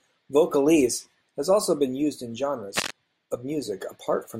Vocalese has also been used in genres of music apart from